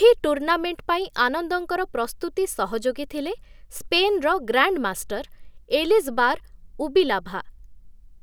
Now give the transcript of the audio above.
Tournament ପାଇଁ ଆନନ୍ଦଙ୍କର ପ୍ରସ୍ତୁତି ସହଯୋଗୀ ଥିଲେ ସ୍ପେନ୍‌ର ଗ୍ରାଣ୍ଡମାଷ୍ଟର୍‌ 'ଏଲିଜ୍‌ବାର ଉବିଲାଭା' ।